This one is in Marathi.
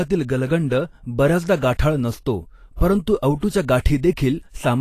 रोगातील गलगंड बऱ्याचदा गाठाळ नसतो, परंतु अवटुच्या गाठी देखील